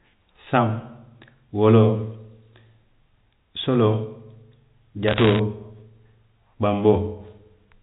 Saŋo, woloo, soloo, jatoo, banboo